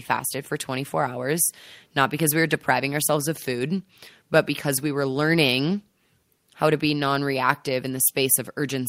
fasted for 24 hours, not because we were depriving ourselves of food, but because we were learning how to be non reactive in the space of